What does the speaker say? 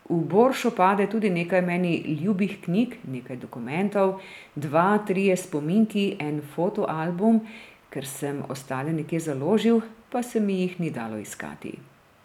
V boršo pade tudi nekaj meni ljubih knjig, nekaj dokumentov, dva, trije spominki, en foto album, ker sem ostale nekje založil, pa se mi jih ni dalo iskati.